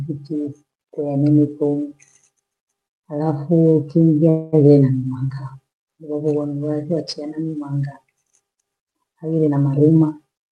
kuchi, kwea nini peni, halafu chimvai uwe na mmanga, ubhabhile nimeokoa cheni ni manga, aule mama lima